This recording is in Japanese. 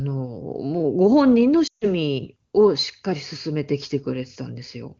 の、もうご本人の趣味をしっかり進めてきてくれてたんですよ。